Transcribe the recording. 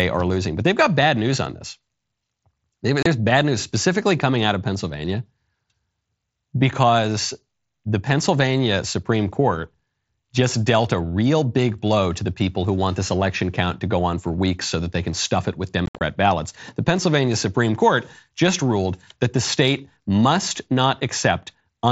are losing. But they've got bad news on this. There's bad news specifically coming out of Pennsylvania because the Pennsylvania Supreme Court just dealt a real big blow to the people who want this election count to go on for weeks so that they can stuff it with Democrat ballots. The Pennsylvania Supreme Court just ruled that the state must not accept